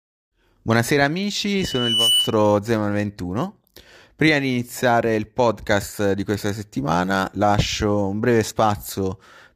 Buonasera amici, sono il vostro Zeman21. Prima di iniziare il podcast di questa settimana lascio un breve spazio